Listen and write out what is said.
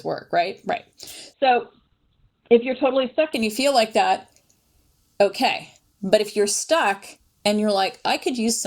work, right? Right. So if you're totally stuck and you feel like that, okay. But if you're stuck and you're like, I could use